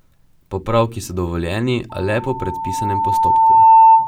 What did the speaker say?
Popravki so dovoljeni, a le po predpisanem postopku.